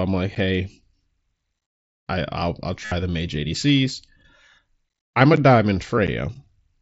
I'm like, hey, I, I'll I'll try the mage ADCs. I'm a diamond Freya.